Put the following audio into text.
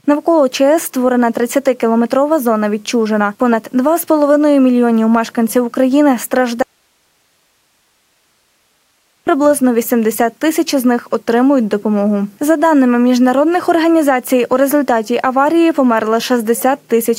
Навколо ЧС створена 30-кілометрова зона відчужена. Понад 2,5 мільйонів мешканців України страждають приблизно 80 тисяч з них отримують допомогу. За даними міжнародних організацій, у результаті аварії померли 60 тисяч